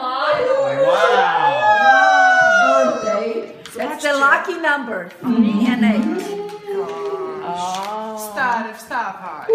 Wow. Birthday. That's the lucky number, three and eight. Stary, wstawaj.